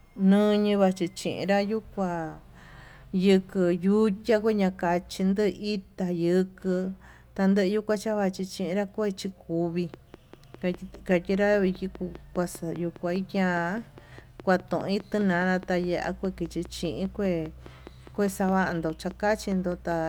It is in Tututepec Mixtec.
nuñi vachichinra yuu kuá yeko yuchia kuu nakachin ndó ita yuku tayendu kuu takua chikenra yinka kuvii kayenra kuaxayu kua ya'a kuaton tunana kua ya'a kuachechi chin, kue kuexavando kuu chachi yuu tanyuu